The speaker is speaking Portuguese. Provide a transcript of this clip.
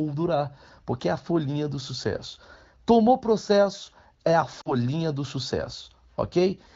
emoldurar, porque é a folhinha do sucesso. Tomou processo, é a folhinha do sucesso, ok?